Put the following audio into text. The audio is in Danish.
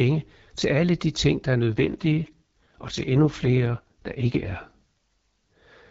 penge til alle de ting, der er nødvendige, og til endnu flere, der ikke er.